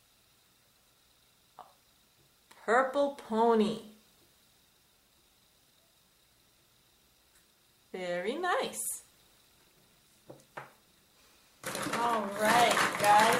purple pony. Very nice. All right, guys,